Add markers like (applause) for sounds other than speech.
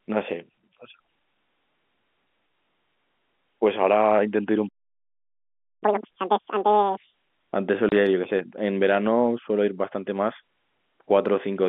no sé. Pues ahora intento ir un poquito. (laughs) Antes, antes, antes solía ir, yo qué sé, en verano suelo ir bastante más, cuatro o cinco